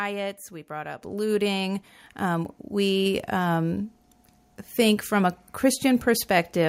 riots. We brought up looting. Um, we um, think from a Christian perspective